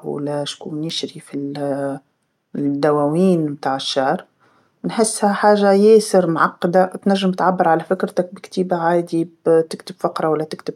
وشكون يشري في ال- الدواوين تاع الشعر، نحسها حاجه ياسر معقده تنجم تعبر على فكرتك بكتيبه عادي تكتب فقره ولا تكتب